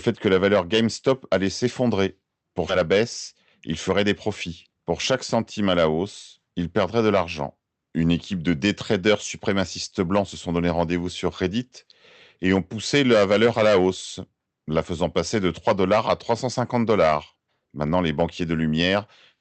fait que la valeur GameStop allait s'effondrer. Pour à la baisse, ils feraient des profits. Pour chaque centime à la hausse, ils perdraient de l'argent. Une équipe de détraders suprémacistes blancs se sont donné rendez-vous sur Reddit et ont poussé la valeur à la hausse, la faisant passer de 3 dollars à 350 dollars. Maintenant, les banquiers de lumière